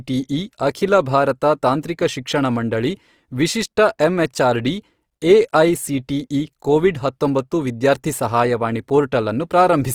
ಅಖಿಲ ಭಾರತ ತಾಂತ್ರಿಕ ಶಿಕ್ಷಣ ಮಂಡಳಿ ವಿಶಿಷ್ಟ ಎಂಎಚ್ಆರ್ಡಿ ಎಐಸಿಟಿಇ ಕೋವಿಡ್ ಹತ್ತೊಂಬತ್ತು ವಿದ್ಯಾರ್ಥಿ ಸಹಾಯವಾಣಿ ಪೋರ್ಟಲ್ ಅನ್ನು ಪ್ರಾರಂಭಿಸಿದೆ.